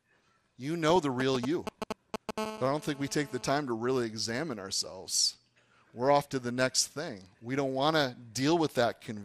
You know the real you. But I don't think we take the time to really examine ourselves. We're off to the next thing. We don't want to deal with that